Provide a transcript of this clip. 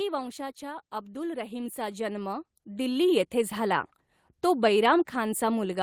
वंशाच्या अब्दुल रहीमचा जन्म दिल्ली येथे झाला, तो बैराम खानचा मुलगा,